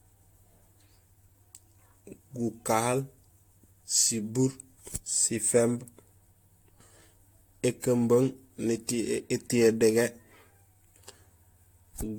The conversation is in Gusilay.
gukahal sibuur siféémb ékumbung étiyee dégé